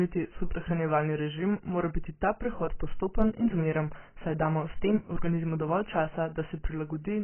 svoj prehranjevalni režim, mora biti ta prehod postopen in zmeren, saj damo s tem organizmu dovolj časa, da se prilagodi